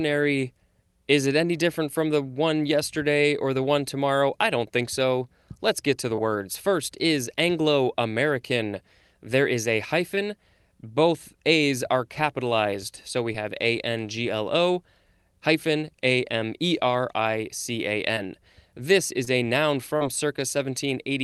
dictionary. Is it any different from the one yesterday or the one tomorrow? I don't think so. Let's get to the words. First is Anglo American. There is a hyphen. Both A's are capitalized. So we have A N G L O hyphen A M E R I C A N. This is a noun from circa 1782.